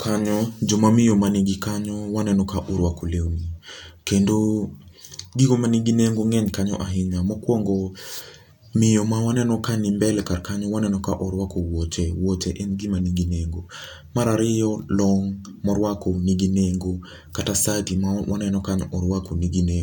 kanyo, jomamiyo mani gikanyo waneno ka orwako lewni. Kendo, gigo ma nigi nengo ng'eny kanyo ahinya. Mokwongo, miyo ma waneno ka ni mbele kar kanyo waneno ka orwako wuoche. Wuoche en gima nigi nengo. Mar ariyo, long' morwako nigi nengo kata sati ma waneno kanyo orwako nigi